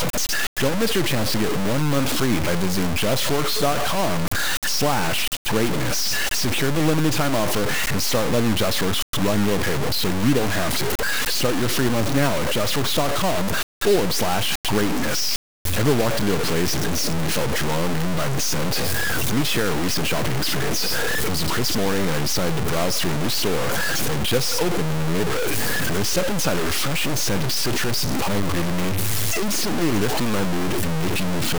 Don't miss your chance to get one month free by visiting justworks.com slash greatness. Secure the limited time offer and start letting JustWorks run your payroll so you don't have to. Start your free month now at justworks.com forward slash greatness. Ever walked into a place and instantly felt drawn in by the scent? Let me share a recent shopping experience. It was a crisp morning, and I decided to browse through a new store that had just opened in the neighborhood. As I stepped inside, a refreshing scent of citrus and pine greeted me, instantly lifting my mood and making me feel